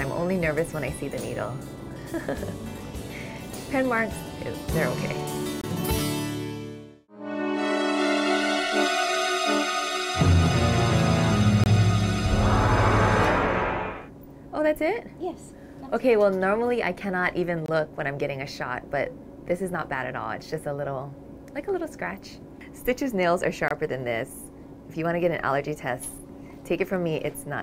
I'm only nervous when I see the needle. Pen marks, they're okay. That's it? Yes. Okay, well, normally I cannot even look when I'm getting a shot, but this is not bad at all. It's just a little, like a little scratch. Stitch's nails are sharper than this. If you want to get an allergy test, take it from me, it's not